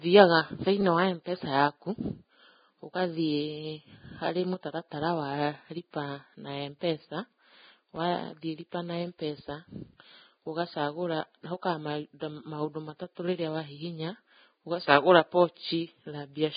ũthiaga thĩiniĩ wa MPESA yaku, ũgathiĩ harĩ mũtaratara wa Lipa na M-PESA, wathĩ Lipa na M-PESA, ũgacagũra, hokaga maũndũ matatũ rĩrĩa wahihinya. Ũgacagũra Pochi La